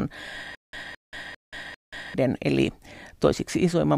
demareiden eli toisiksi isoimman